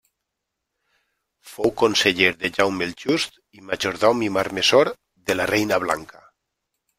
Fou conseller de Jaume el Just i majordom i marmessor de la reina Blanca.